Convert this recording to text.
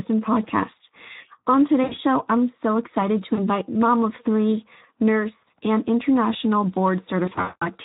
Wisdom Podcast. On today's show, I'm so excited to invite mom of three, nurse, and international board certified lactation